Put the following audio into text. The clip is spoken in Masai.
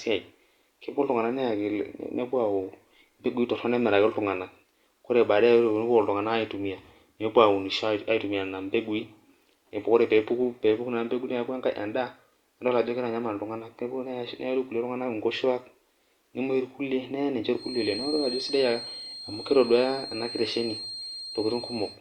kepuo ltunganak nepuo ayau mpekui toronok amiraki ltunganak aitumia nona pekui neaku endaa neyau irkulie tunganak nkoshuak amu kitosduaya enakitesheni ntokitin kumok